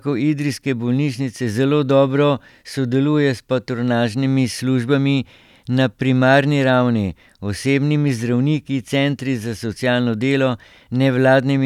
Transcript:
idrijske bolnišnice zelo dobro sodeluje s patronažnimi službami na primarni ravni, osebnimi zdravniki, centri za socialno delo, nevladnimi